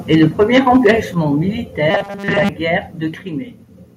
est le premier engagement militaire de la guerre de Crimée.